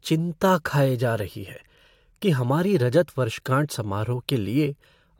चिंता खाए जा रही है कि हमारी रजत वर्षगांठ समारोह के लिए